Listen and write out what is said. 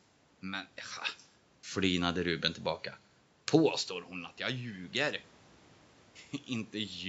Men, ja, flinade Ruben tillbaka. Påstår hon att jag ljuger? inte